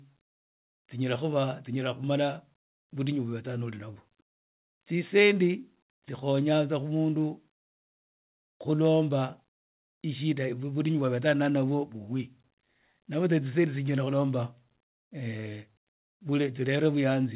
tsinyala khuba tsinyala khumala budinyu bwa ubetsa ni uli nabwo tsisendi tsikhonya tsa mundu khullomba ishida budinyu bwa abets abwo buwe na butsa tsisendi tsinyala khulomba bule tsilele buyanzi